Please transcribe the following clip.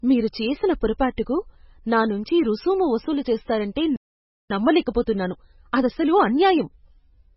మీరు చేసిన పొరపాటుకు నా నుంచి రుసుము వసూలు చేస్తారంటే నమ్మలేకపోతున్నాను. అదసలు అన్యాయం.